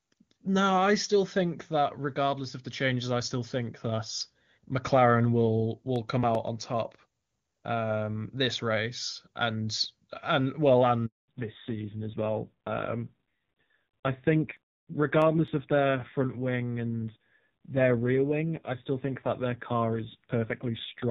no, I still think that regardless of the changes, I still think that McLaren will will come out on top um, this race and and well and this season as well. Um, I think, regardless of their front wing and their rear wing, I still think that their car is perfectly strong